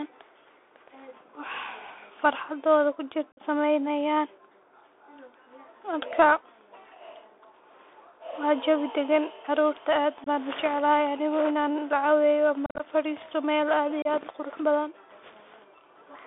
wax faraxdo ku jirtah samaynayan. marka waa jawi dagan caruta ad ban ujacalahay Aniga ina laa cawayo ama laa fadistoh aad uqurux badan.